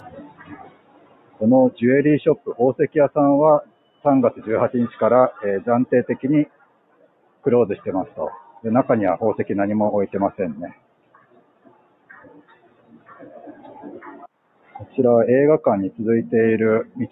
このジュエリーショップ宝石屋さんは3月18日から、えー、暫定的にクローズしてますとで中には宝石何も置いてませんねこちらは映画館に続いている道